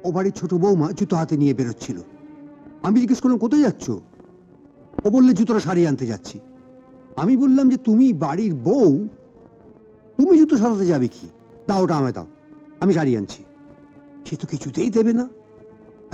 ও বাড়ির ছোট বৌমা জুতো হাতে নিয়ে বেরোচ্ছিল আমি জিজ্ঞেস করলাম কোথায় যাচ্ছ ও বললে জুতোটা সারিয়ে আনতে যাচ্ছি আমি বললাম যে তুমি বাড়ির বউ তুমি জুতো সারাতে যাবে কি দাও ওটা আমায় দাও আমি গাড়ি আনছি সে তো কিছুতেই দেবে না